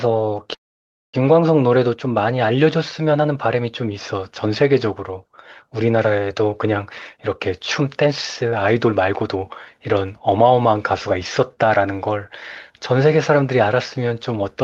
그래서 김광석 노래도 좀 많이 알려줬으면 하는 바람이 좀 있어. 전 세계적으로. 우리나라에도 그냥 이렇게 춤, 댄스, 아이돌 말고도 이런 어마어마한 가수가 있었다라는 걸 전 세계 사람들이 알았으면 좀